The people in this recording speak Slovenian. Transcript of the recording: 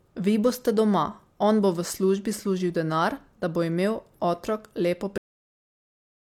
Vi boste doma, on bo v službi služil denar, da bo imel otrok lepo